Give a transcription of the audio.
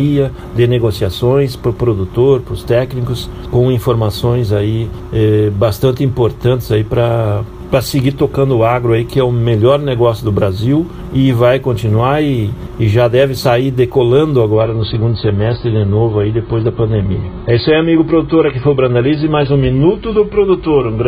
de negociações para o produtor, para os técnicos, com informações aí eh, bastante importantes aí para para seguir tocando o agro aí, que é o melhor negócio do Brasil e vai continuar e, e, já deve sair decolando agora no segundo semestre de novo aí depois da pandemia. É isso aí, amigo produtor, aqui foi o Brandalize, mais um Minuto do Produtor. Um